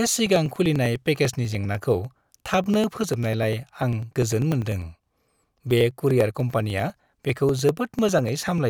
सिगां खुलिनाय पेकेजनि जेंनाखौ थाबनो फोजोबनायलाय आं गोजोन मोनदों। बे कुरियार कम्पानिया बेखौ जोबोद मोजाङै साम्लायदों।